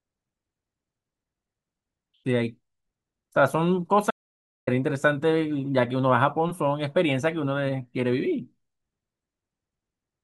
Si hay- o sea, son cosas sería interesante, ya que uno va a Japón, son experiencias que uno eh, quiere vivir.